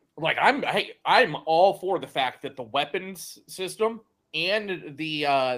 like i'm I, i'm all for the fact that the weapons system and the uh